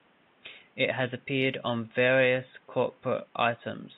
It appeared on various corporate items,